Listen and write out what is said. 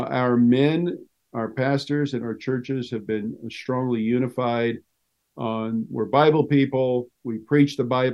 our men, our pastors, and our churches have been strongly unified on we're Bible people, we preach the